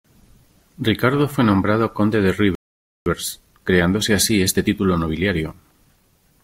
Ricardo fue nombrado Conde de Rivers, creándose así este título nobiliario.